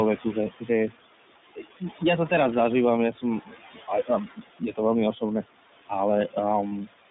človeku, že, že ja to teraz zažívam, ja som, a, a je to veľmi osobné, ale um,